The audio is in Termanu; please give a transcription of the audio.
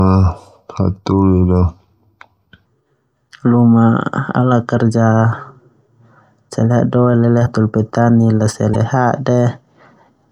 hataholi la luma ala kerja hadaoe leleo petani la sele hade